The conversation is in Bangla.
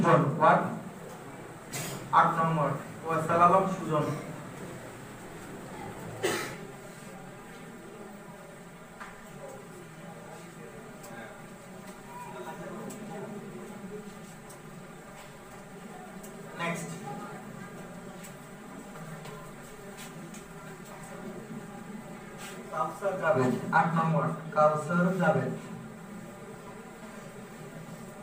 সুজন ওয়ার্ড আট নম্বর ফয়সাল আলম সুজন नेक्स्ट কাউসার জাভেদ আট নম্বর কাউসার জাভেদ